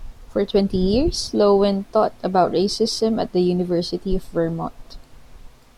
For twenty years, Loewen taught about racism at the University of Vermont.